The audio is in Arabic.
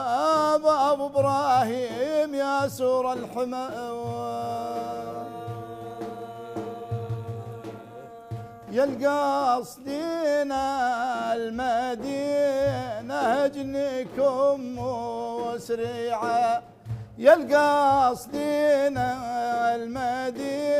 ابا ابو ابراهيم يا سور الحمى يا القاصدين المدينه هجنكم وسريعه يا القاصدين المدينة